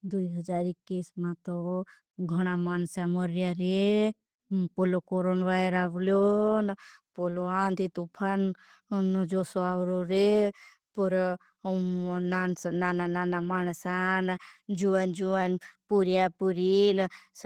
दुई हजारीकिस मातो गहना मानसा मर रहे, पोलो कोरोन वायर आवलो, पोलो आंधी तुफन जो स्वावरो रहे, पुर नाना नाना मानसा जुवन जुवन, पुरिया पुरियी न